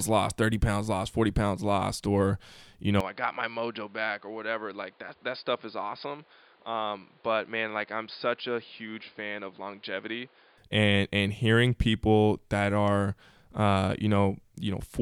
lost, 30 pounds lost, 40 pounds lost, or, you know, I got my mojo back or whatever. Like that, that stuff is awesome. Um, but man, like I'm such a huge fan of longevity and, and hearing people that are, uh, you know, you know,